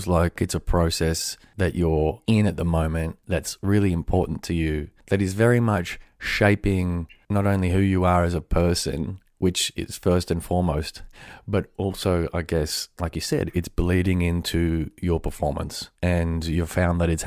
like it's a process that you're in at the moment that's really important to you, that is very much shaping not only who you are as a person, which is first and foremost, but also, I guess, like you said, it's bleeding into your performance and you've found that it's